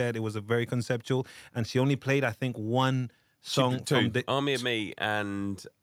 set. It was a very conceptual, and she only played, I think, one song two, from the Army of Me and